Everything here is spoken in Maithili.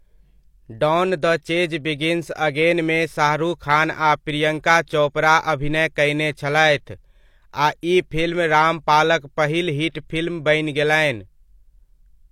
डॉन द चेज बिगिन्स अगेन'मे शाहरुख खान आ प्रियंका चोपड़ा अभिनय कयने छलथि आ ई फिल्म रामपालक पहिल हिट फिल्म बनि गेलनि।